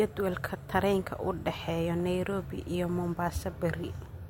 jadwalka tareenka u dhexeeya nairobi iyo mombasa berri